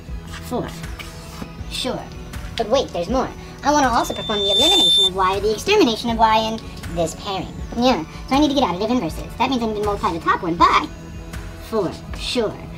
4. Sure. But wait, there's more. I want to also perform the elimination of y or the extermination of y in this pairing. Yeah, so I need to get additive inverses. That means I need to multiply the top one by 4. Sure.